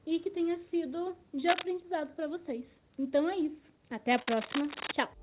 e que tenha sido de aprendizado para vocês. Então é isso. Até a próxima. Tchau.